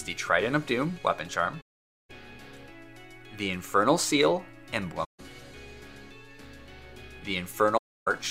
the Trident of Doom weapon charm, the Infernal Seal emblem, the Infernal March